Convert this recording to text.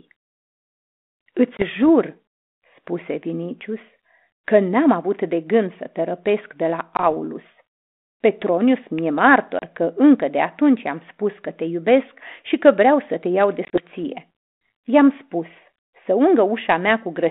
Îți jur, spuse Vinicius, că n-am avut de gând să te răpesc de la Aulus. Petronius mi-e martor că încă de atunci am spus că te iubesc și că vreau să te iau de soție. I-am spus să ungă ușa mea cu